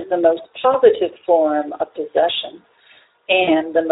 the most positive form of possession, and the most